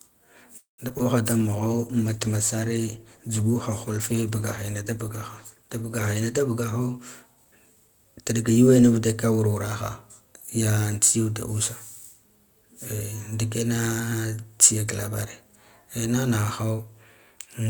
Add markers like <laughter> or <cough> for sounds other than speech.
da mɓoha da mugho ma tuma sare duguha hulfe bugaha ina da bagaha ina da bugaha tilɗga yuwe da ka wura wu raha ya tsiyd da usa <hesitation> ndikena tsiga ka labaran ina nighaho